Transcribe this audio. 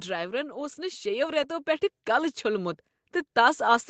ڈرٛیورن اوس نہٕ شیٚیو رٮ۪تو پٮ۪ٹھٕ کلہٕ چھوٚلمت تہٕ تس آسہٕ